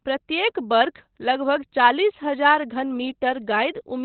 प्रत्येक वर्ष लगभग चालिस हजार घन मीटर गादि